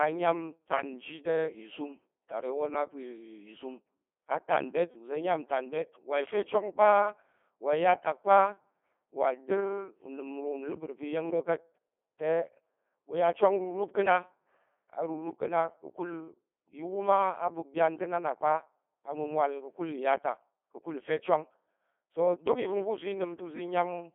anyam ntan ji te ìzum, utarok i wor na pa̱ ìzum a tán byet uza̱ tán byet, uwa i fe achuwang kpa. uwa i ya atak kpa, uwa dər unəmləbər pa̱ iya̱m iro ka̱t, te ɓu ya achuwang rurup ká̱ na, a rurup ká̱ na ka̱kul i iwù mma abibyán ká̱ nna kpa ka̱kul amumwal ka̱kul nyà atak ka̱kul nfe achuwang so duk ivəngva̱ oza̱ i nəm te uza̱ i nyam